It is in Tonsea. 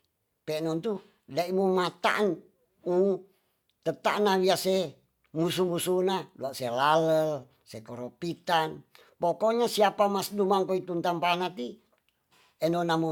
peanontu dai mumataan teta'na wiase wusu wusuna la se'lalel se koropitan pokonya siapa mas dumangkoy tuntampanati enonamowi